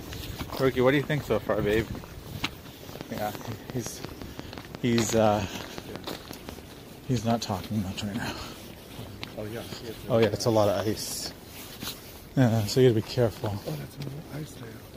Haruki, what do you think so far, babe? Yeah, he's, he's, uh, He's not talking much right now. Oh yeah. Oh yeah, it's a lot of ice. Yeah, so you gotta be careful. Oh, that's ice there.